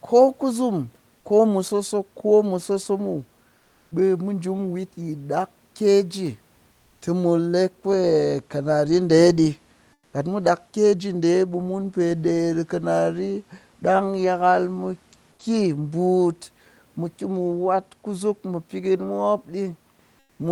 ko kusum ko mu soso ko mu soso muw ɓe mu nji mu wit yi ɗak keji tɨ mule kwe kinari ɗedii kat mu ɗak keji ɗe ɓe mun pe ɗerr kinari, ɗang yakal mu ki buut mu ki mu wat kusuk mɨ pikɨnmu mop ɗii